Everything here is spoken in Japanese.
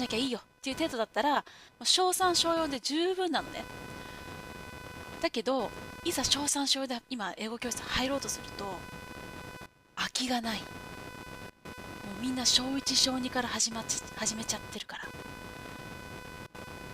なきゃいいよっていう程度だったら、もう小3、小4で十分なのね。だけど、いざ小3、小4で今、英語教室入ろうとすると、空きがない。もうみんな小1、小2から始まっち、始めちゃってるから。